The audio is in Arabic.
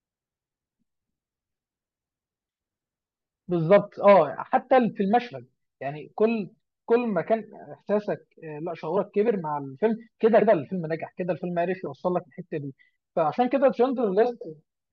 بالظبط اه حتى في المشهد يعني كل كل ما كان احساسك آه، لا شعورك كبر مع الفيلم كده كده الفيلم نجح كده الفيلم عرف يوصل لك الحته دي فعشان كده تشاندلر ليست